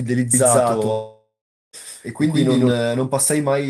fidelizzato e quindi non, non passai mai